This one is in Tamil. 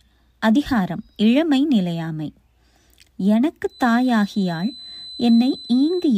அதிகாரம் இளமை நிலையாமை எனக்கு தாயாகியாள் என்னை ஈங்கு